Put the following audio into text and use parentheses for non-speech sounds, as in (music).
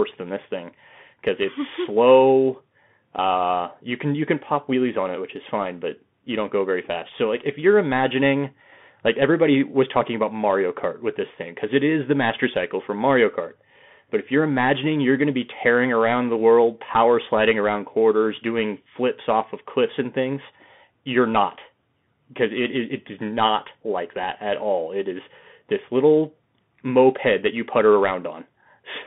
than this thing because it's (laughs) slow. Uh, you can you can pop wheelies on it, which is fine, but you don't go very fast. So like if you're imagining like everybody was talking about Mario Kart with this thing because it is the master cycle from Mario Kart. But if you're imagining you're going to be tearing around the world, power sliding around corridors, doing flips off of cliffs and things, you're not. Because it, it, it is not like that at all. It is this little moped that you putter around on. (laughs)